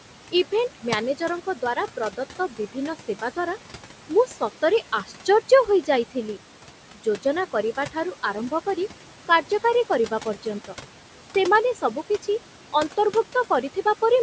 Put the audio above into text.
event ମ୍ୟାନେଜରଙ୍କ ଦ୍ୱାରା ପ୍ରଦତ୍ତ ବିଭିନ୍ନ ସେବା ଦ୍ୱାରା ମୁଁ ସତରେ ଆଶ୍ଚର୍ଯ୍ୟ ହୋଇଯାଇଥିଲି, ଯୋଜନାକରିବା ଠାରୁ ଆରମ୍ଭ କରି କାର୍ଯ୍ୟକାରୀ କରିବା ପର୍ଯ୍ୟନ୍ତ, ସେମାନେ ସବୁକିଛି ଅନ୍ତର୍ଭୁକ୍ତ କରିଥିବା ପରି